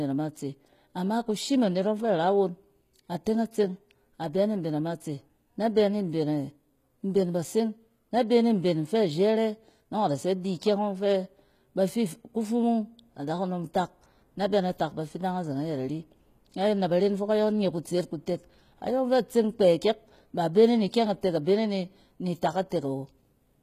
ra won a teng a tseng, a bɛ, mben amatse nɛ bɛ ni mben ɛ-mben basing, nɛ bɛ ni mben in fɛ ba fit-kufumung adakunom tak nɛ bɛ na tak bafidang azeng ayɛt ari. Ai na bar en fok ayͻng nye kutseet kutek. Ayͻng fɛ tseng kpɛ kyɛk ba bene ni kyɛng itek, a bene ni tak itek awo.